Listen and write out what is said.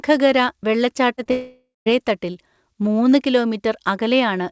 സനഘഗര വെള്ളച്ചാട്ടത്തിന്റെ താഴേത്തട്ടിൽ മൂന്ന് കിലോമീറ്റർ അകലെയാണ്